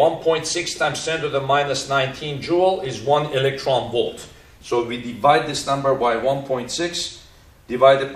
1.6 times 10 to the minus 19 joule is 1 electron volt. So we divide this number by 1.6, divided